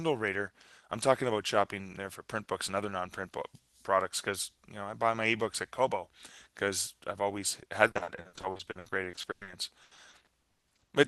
reader, I'm talking about shopping there for print books and other non-print book products because you know I buy my ebooks at Kobo because I've always had that and it's always been a great experience. But